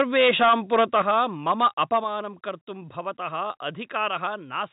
सर्वेषां पुरतः मम अपमानं कर्तुं भवतः अधिकारः नासीत्।